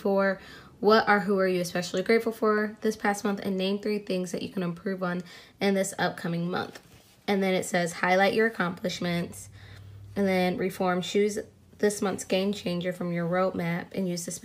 before? What are who are you especially grateful for this past month? And name three things that you can improve on in this upcoming month. And then it says highlight your accomplishments. And then reform choose this month's game changer from your roadmap and use the